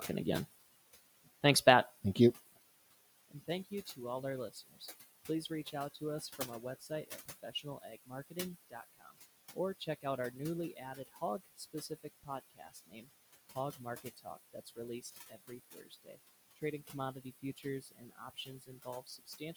again. Thanks, Pat. Thank you. And thank you to all our listeners please reach out to us from our website at professionalagmarketing.com or check out our newly added hog specific podcast named Hog Market Talk that's released every Thursday. Trading commodity futures and options involves substantial